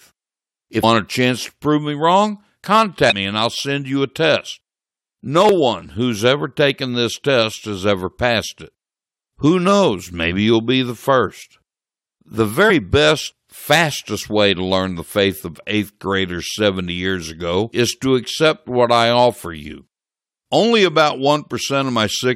If want a chance to prove me wrong, contact me and I'll send you a test. No one who's ever taken this test has ever passed it. Who knows, maybe you'll be the first. The very best, fastest way to learn the faith of eighth graders 70 years ago is to accept what I offer you. Only about 1% of my six